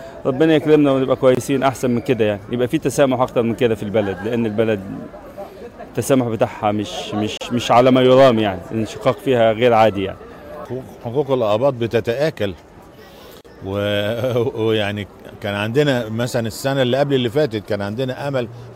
ربنا يكرمنا ونبقى كويسين أحسن من كده يعني يبقى في تسامح أكتر من كده في البلد لأن البلد التسامح بتاعها مش مش مش على ما يرام يعني الانشقاق فيها غير عادي يعني حقوق الآباط بتتآكل ويعني كان عندنا مثلا السنه اللي قبل اللي فاتت كان عندنا امل